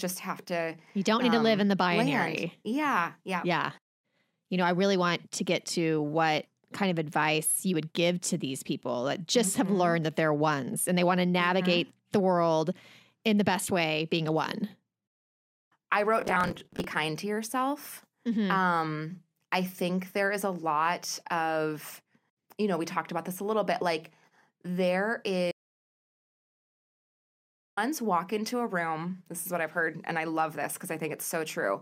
just have to you don't um, need to live in the um, binary land. yeah yeah yeah you know i really want to get to what kind of advice you would give to these people that just mm-hmm. have learned that they're ones and they want to mm-hmm. navigate yeah. the world in the best way being a one I wrote down be kind to yourself. Mm-hmm. Um, I think there is a lot of, you know, we talked about this a little bit. Like there is ones walk into a room. This is what I've heard, and I love this because I think it's so true.